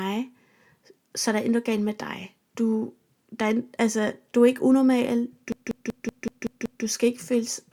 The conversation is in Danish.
mig, så der er intet galt med dig. Du, der er, altså, du er ikke unormal, du skal ikke føle,